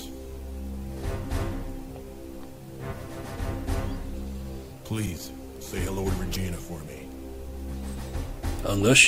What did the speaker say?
Please, say hello to Regina for me. Unless